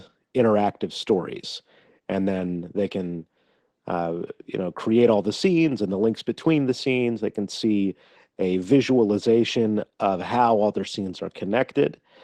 interactive stories. And then they can, uh, you know, create all the scenes and the links between the scenes. They can see a visualization of how all their scenes are connected,